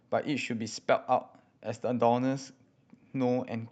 but it should be spelled out as that donors know and